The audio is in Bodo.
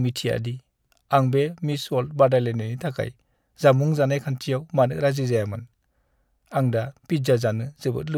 मिथिया दि आं बे मिस वर्ल्ड बादायलायनायनि थाखाय जामुं जानाय खान्थियाव मानो राजि जायामोन। आं दा पिज्जा जानो जोबोद